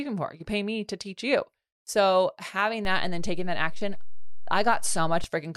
me for. You pay me to teach you. So having that and then taking that action, I got so much freaking